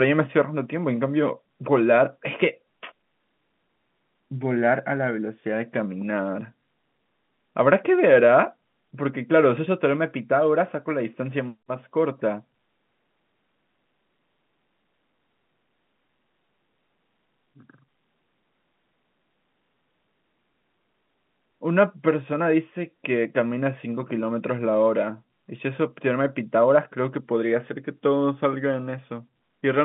yo me estoy ahorrando tiempo. En cambio, volar, es que volar a la velocidad de caminar. Habrá que ver, ¿ah? Porque claro, si eso teorema de Pitágoras, saco la distancia más corta. Una persona dice que camina 5 kilómetros la hora. Y si eso teorema de Pitágoras, creo que podría ser que todo salga en eso. Y